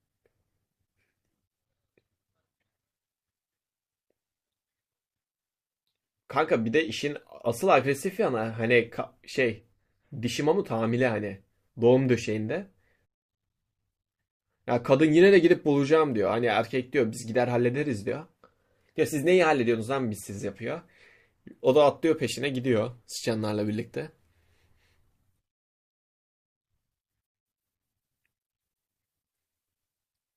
Kanka bir de işin asıl agresif yana hani şey dişi mamut hamile hani doğum döşeğinde. Ya kadın yine de gidip bulacağım diyor. Hani erkek diyor biz gider hallederiz diyor. Ya siz neyi hallediyorsunuz lan biz siz yapıyor. O da atlıyor peşine gidiyor sıçanlarla birlikte.